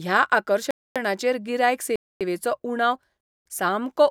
ह्या आकर्शणाचेर गिरायक सेवेचो उणाव सामको